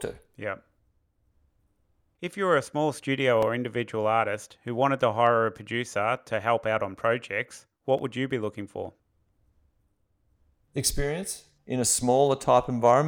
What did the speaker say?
to. Yeah. If you were a small studio or individual artist who wanted to hire a producer to help out on projects, what would you be looking for? Experience. In a smaller type environment,